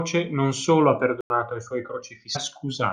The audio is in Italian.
croce, non solo ha perdonato ai suoi crocifissori, scusati.